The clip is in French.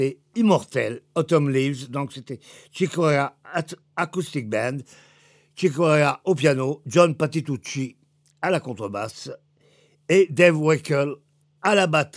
immortel. Autumn Leaves, donc c'était Chicoria Acoustic Band. Chick au piano, John Patitucci à la contrebasse et Dave Weckel à la